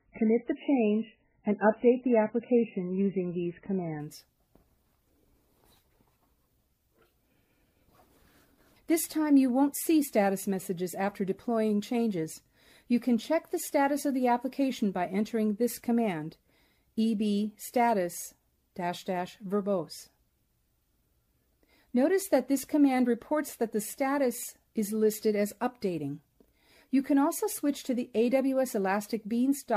commit the change, and update the application using these commands. This time you won't see status messages after deploying changes. You can check the status of the application by entering this command, eb status dash dash verbose. Notice that this command reports that the status is listed as updating. You can also switch to the AWS Elastic Beanstalk